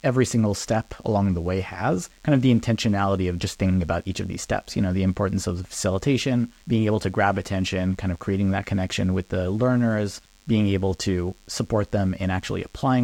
every single step along the way has, kind of the intentionality of just thinking about each of these steps, you know, the importance of facilitation, being able to grab attention, kind of creating that connection with the learners, being able to support them in actually applying